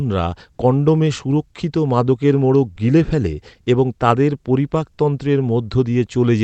কন্ডোমে সুরক্ষিত মাদকের মোড়ক গিলে ফেলে এবং তাদের পরিপাকতন্ত্রের মধ্য দিয়ে চলে